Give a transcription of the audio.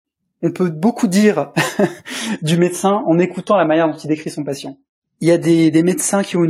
on peut beaucoup dire du médecin en écoutant la manière dont il décrit son patient. Il y a des, médecins qui ont une